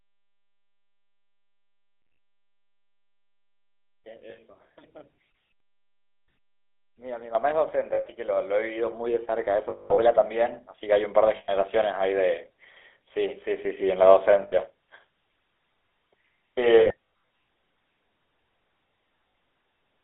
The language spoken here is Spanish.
E- Eso. Mira, mi mamá es docente, así que lo, lo he vivido muy de cerca eso. Mi abuela también, así que hay un par de generaciones ahí de... Sí, sí, sí, sí, en la docencia. Eh,